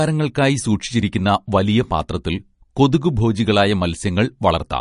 അലങ്കാരങ്ങൾക്കായി സൂക്ഷിച്ചിരിക്കുന്ന വലിയ പാത്രത്തിൽ കൊതുകുഭോജികളായ മൽസ്യങ്ങൾ വളർത്താം